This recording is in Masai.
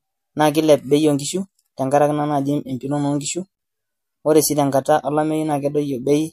naa kilep bei onkishu tenkarake naa naai empiron onkishu ore sii tenkata olamei naa kedoyio bei